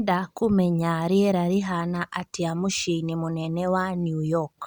kũmenya Rĩera rĩhana atia mũciinĩ mũnene wa new york